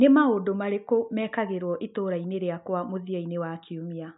Nĩ maũndũ marĩkũ mekagĩrwo itũũra-inĩ rĩakwa mũthia-inĩ wa kiumia